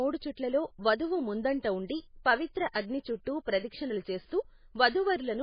మూడు చుట్లలో, వధువు ముందంట ఉండి పవిత్ర అగ్ని చుట్టూ ప్రదక్షిణలు చేస్తూ వధూవరులను